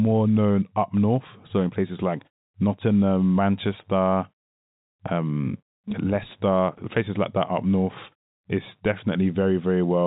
more known up north. So, in places like Nottingham, Manchester, um, Leicester, places like that up north, it's definitely very, very well